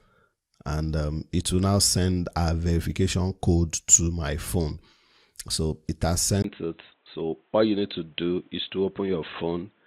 and um, it will now send a verification code to my phone so it has sent it so all you need to do is to open your phone